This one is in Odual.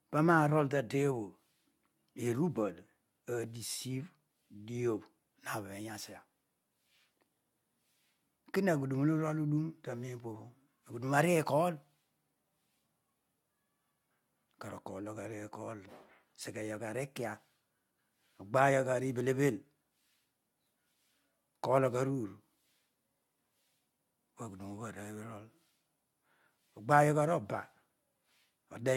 pana rol tade obho ne rubal adi diabh na bhiya asia karaghuduro olo urol udun taroen opobho aghudim arkoor okarokor logh arkor obeghel oni kia ogbayogh aribhelebhel okor aruru paghudiin obho arooy nol ogbarogh oba odeghogh